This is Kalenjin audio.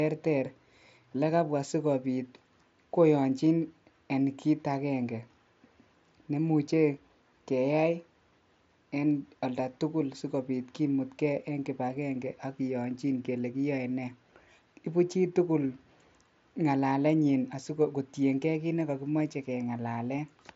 oleteter le kabwa sikobit koyanchin en kiit akenge, nemuche keyai en olda tugul sikobit kimutgei eng kibakenge ak kiyanchin kele kiyoe nee, ibu chii tugul ngalalenyin kotiengei kiit ne kakimoche kengalalen.